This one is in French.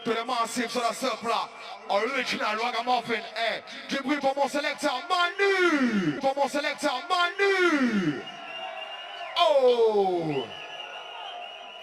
to the massive sort of surplus. Original ragamuffin, eh? Drip grip on my selector, Manu! Oh!